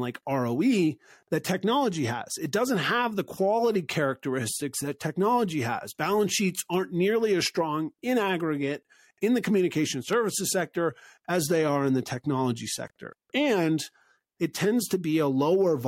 like ROE that technology has. It doesn't have the quality characteristics that technology has. Balance sheets aren't nearly as strong in aggregate in the communication services sector as they are in the technology sector. And it tends to be a lower